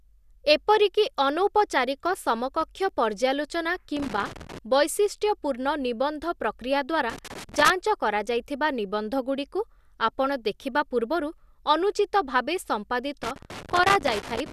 ଏପରିକି ଅନୌପଚାରିକ ସମକକ୍ଷ ପର୍ଯ୍ୟାଲୋଚନା କିମ୍ବା ବୈଶିଷ୍ଟ୍ୟପୂର୍ଣ୍ଣ ନିବନ୍ଧ ପ୍ରକ୍ରିୟା ଦ୍ୱାରା ଯାଞ୍ଚ କରାଯାଇଥିବା ନିବନ୍ଧଗୁଡ଼ିକୁ ଆପଣ ଦେଖିବା ପୂର୍ବରୁ ଅନୁଚିତ ଭାବେ ସମ୍ପାଦିତ କରାଯାଇଥାଇପାରେ